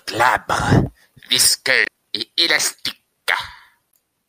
glabre, visqueuse et élastique.